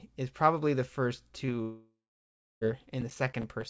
is probably the first to reader in the second